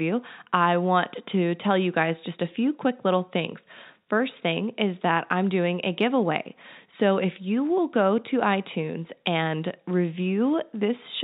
I want to tell you guys just a few quick little things. First thing is that I'm doing a giveaway. So if you will go to iTunes and review this